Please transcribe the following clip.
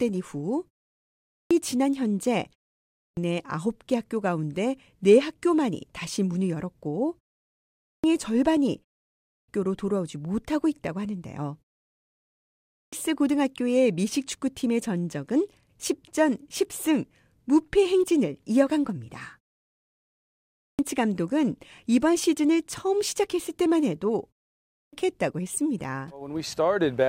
이후 지난 현재 내 9개 학교 가운데 4학교만이 다시 문을 열었고 학생의 절반이 학교로 돌아오지 못하고 있다고 하는데요. 파라다이스 고등학교의 미식 축구팀의 전적은 10전 10승 무패 행진을 이어간 겁니다. 프린츠 감독은 이번 시즌을 처음 시작했을 때만 해도 막막했다고 했습니다.